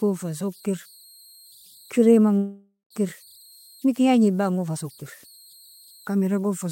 fa soker, karimangon soker, mikyaj eilbango fa soker, kameragon fa